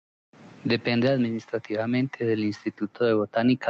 Depende administrativamente del Instituto de Botánica